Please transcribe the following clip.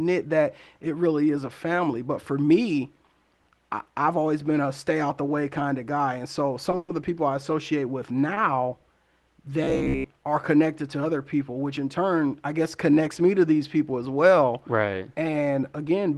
knit that it really is a family but for me I, have always been a stay out the way kind of guy. And so some of the people I associate with now, they are connected to other people, which in turn, I guess, connects me to these people as well. Right. And again,